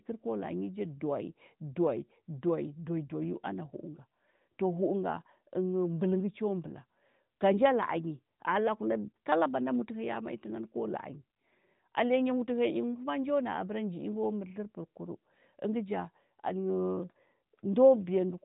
kɚl ko laà nyi ja doi doi doi doi ana hu’u na to hu’u nga ɚnɚu mbɚngɚ cho mbɚla, ga nja la’a nyi anɚ laku nda kala banda mutɚ hɚya mai tɚ ngani ko la’a nyi alinyi hɚya ingɚ ma’a njo na nji ingo mɚrɚdlɚr pɚkuru ɚngɚ ja, alinyi ndo biya ngɚ